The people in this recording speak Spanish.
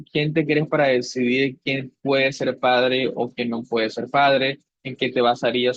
quién te crees para decidir quién puede ser padre o quién no puede ser padre? ¿En qué te basarías